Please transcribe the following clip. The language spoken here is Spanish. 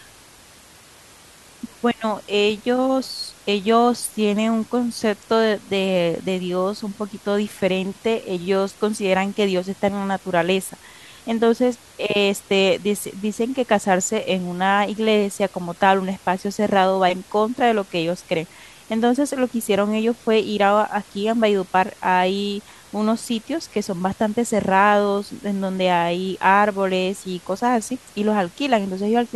Bueno, ellos, ellos tienen un concepto de, de- de Dios un poquito diferente. Ellos consideran que Dios está en la naturaleza. Entonces, este, dice- dicen que casarse en una iglesia como tal, un espacio cerrado, va en contra de lo que ellos creen. Entonces, lo que hicieron ellos fue ir a, aquí en Valledupar unos sitios que son bastante cerrados, en donde hay árboles y cosas así, y los alquilan. Entonces ellos